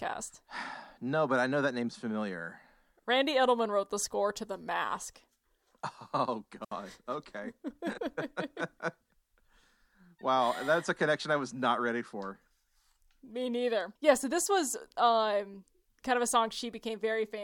podcast? No, but I know that name's familiar. Randy Edelman wrote the score to The Mask. Oh god. Okay. wow, that's a connection I was not ready for. Me neither. Yeah, so this was um kind of a song she became very